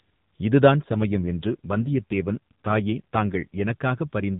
இதுதான் சமயம் என்று வந்தியத் தேவன் தாயே தாங்கள் எனக்காகப் பரிந்து